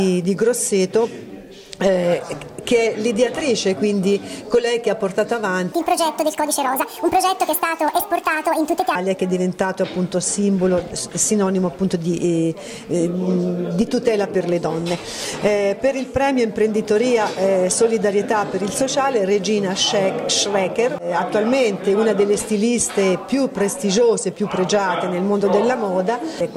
di, di Grosseto, eh, che è l'ideatrice, quindi colei che ha portato avanti il progetto del Codice Rosa, un progetto che è stato esportato in tutta Italia e che è diventato appunto simbolo, sinonimo appunto di, eh, eh, di tutela per le donne. Eh, per il premio Imprenditoria eh, Solidarietà per il Sociale, Regina Schrecker, eh, attualmente una delle stiliste più prestigiose, più pregiate nel mondo della moda,